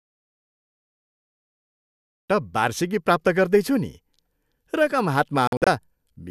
अगस्त महिनामा म बिमा नीतिबाट वार्षिकी प्राप्त गर्दैछु नि। रकम हातमा आउँदा